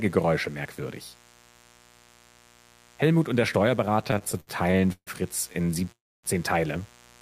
Sägegeräusche merkwürdig. Helmut und der Steuerberater zerteilen Fritz in 17 Teile.